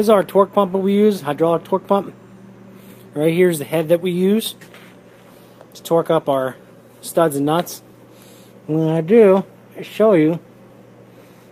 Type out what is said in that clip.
this is our torque pump that we use, hydraulic torque pump. Right here is the head that we use to torque up our studs and nuts. when I do, I show you.